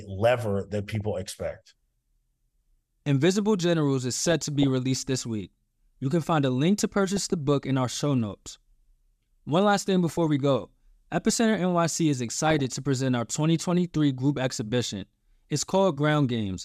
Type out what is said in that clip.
lever that people expect. Invisible Generals is set to be released this week. You can find a link to purchase the book in our show notes. One last thing before we go Epicenter NYC is excited to present our 2023 group exhibition. It's called Ground Games,